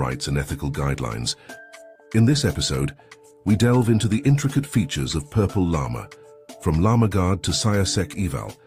rights and ethical guidelines. In this episode, we delve into the intricate features of Purple Llama, from Llama Guard to CyberSec Eval,